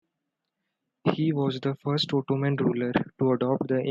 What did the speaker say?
He was the first Ottoman ruler to adopt the